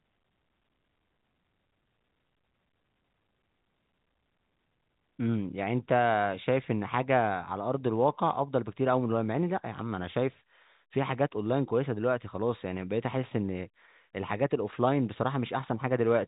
امم يعني انت شايف ان حاجه على ارض الواقع افضل بكتير قوي من الواقع مع ان لا يا عم انا شايف في حاجات اونلاين كويسه دلوقتي خلاص يعني بقيت احس ان الحاجات الاوفلاين بصراحه مش احسن حاجه دلوقتي